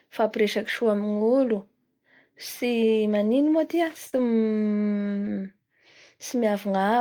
mifampiresaky soa amin'ny olo, tsy manino moa tia? Tsy miavonanavona